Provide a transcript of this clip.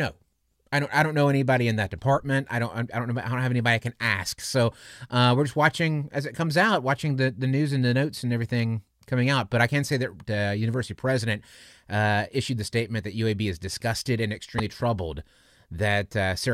know. I don't. I don't know anybody in that department. I don't. I don't know. I don't have anybody I can ask. So uh, we're just watching as it comes out, watching the the news and the notes and everything coming out. But I can say that the uh, university president uh, issued the statement that UAB is disgusted and extremely troubled that uh, Sarah